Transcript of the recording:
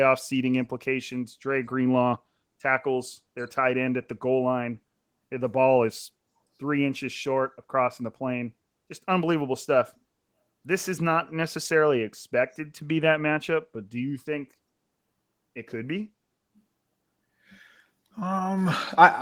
playoff seeding implications. Dre Greenlaw tackles their tight end at the goal line. The ball is three inches short of crossing the plane. Just unbelievable stuff. This is not necessarily expected to be that matchup, but do you think it could be? Um, I,